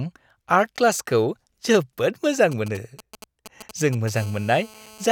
Art क्लासखौ जोबोद मोजां मोनो। जों मोजां मोननाय